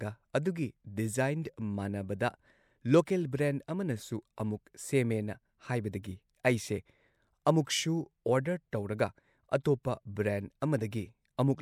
ꯑꯗꯨꯒꯤ ꯗꯤꯖꯥꯏꯟ ꯃꯥꯟꯅꯕꯗ local brand ꯑꯃꯅꯁꯨ ꯑꯃꯨꯛ ꯁꯦꯝꯃꯦꯅ ꯍꯥꯏꯕꯗꯒꯤ ꯑꯩꯁꯦ ꯑꯃꯨꯛꯁꯨ ꯑꯣꯔꯗꯔ ꯇꯧꯔꯒ ꯑꯇꯣꯞꯄ ꯕ꯭ꯔꯦꯟꯗ ꯑꯃꯗꯒꯤ ꯑꯃꯨꯛ